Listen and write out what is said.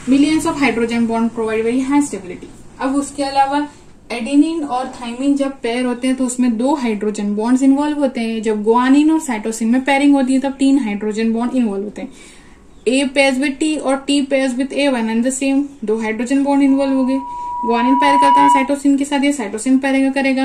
millions of hydrogen bond provide very high stability अब उसके अलावा एडिनिन और थाइमिन जब पेयर होते हैं तो उसमें दो हाइड्रोजन बॉन्ड इन्वॉल्व होते हैं जब गोआनिन और साइटोसिन में पेयरिंग होती है तब तीन हाइड्रोजन बॉन्ड इन्वॉल्व होते हैं ए पेयर्स विद टी और T pairs with A one and the same दो हाइड्रोजन बॉन्ड इन्वॉल्व हो गए ग्वानिन पैर करता है साइटोसिन के साथ ये साइटोसिन पैर करेगा